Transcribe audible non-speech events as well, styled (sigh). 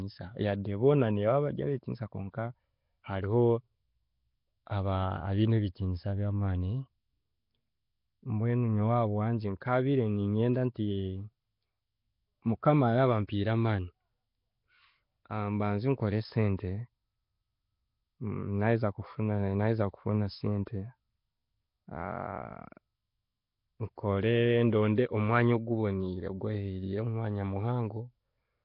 yade boona nibabarye ab'ebitiinisa konka hariho aba abiine ebitiniisa by'amaani, mbwenu nyowe aha bwangye, nkabiire niinyenda nti mukama yaaba ampire amaani, (hesitation) mbanze nkore sente naaheza kufuna naaheza kufuna sente (hesitation) nkore ndonde omwanya oguboniire ogweherire omwanya muhango